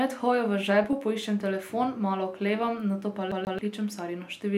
Med hojo v žepu poiščem telefon, malo oklevam, nato pa pokličem Sarino